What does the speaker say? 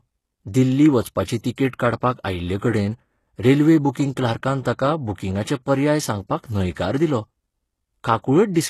दिल्ली वचपाची तिकेट काडपाक आयिल्लेकडेन रेल्वे बूकिंग क्लार्कान ताका बूकिंगाचे पर्याय सांगपाक न्हयकार दिलो, काकुळट दिसली